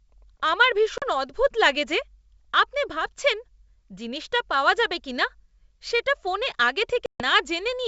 আমার ভীষণ অদ্ভুত লাগে যে আপনি ভাবছেন জিনিসটা পাওয়া যাবে কিনা সেটা ফোনে আগে থেকে না জেনে